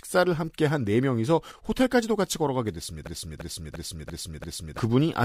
식사를 함께 한 4명이서 호텔까지도 같이 걸어가게 됐습니다. 그분이